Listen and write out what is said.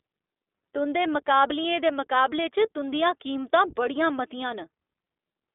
तुं'दे मकाबलियें दे मकाबले च तुं'दियां कीमतां बड़ियां मतियां न।